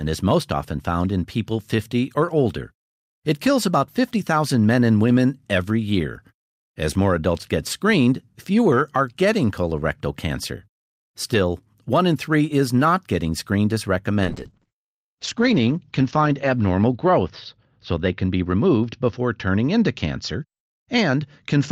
and is most often found in people 50 or older. It kills about 50,000 men and women every year. As more adults get screened, fewer are getting colorectal cancer. Still, one in three is not getting screened as recommended. Screening can find abnormal growths so they can be removed before turning into cancer and can